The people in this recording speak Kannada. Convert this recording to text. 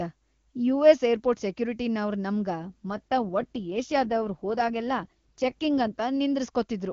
ಯು.ಎಸ್.‌ ಏರ್ಪೊರ್ಟ್‌ ಸೆಕ್ಯುರಿಟಿಯವ್ರ್ ನಮ್ಗ ಮತ್ತ ವಟ್ಟ್‌ ಏಷ್ಯಾದವ್ರ್ ಹೋದಾಗೆಲ್ಲಾ ಚೆಕ್ಕಿಂಗ್‌ ಅಂತ ನಿಂದ್ರಸ್ಕೊತಿದ್ರು.